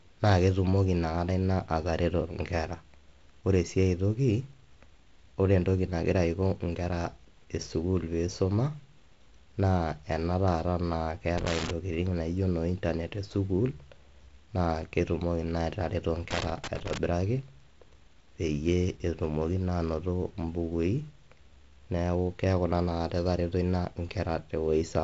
naa ketumoki inakata ina atareto nkera. Ore sii aitoki, ore entoki nagira aisho nkera pee isuma naa ena taata naa keetae noo internet te sukuul naa ketumoki naa atareto nkera aitobiraki netumoki naa aanoto mbukui neeku keekunaa etareto ina nkera te wueji